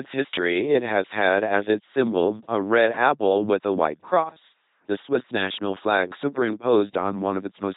its history, it has had as its symbol a red apple with a white cross, the Swiss national flag superimposed on one of its most